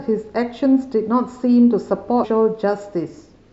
his actions did not seem to support social justice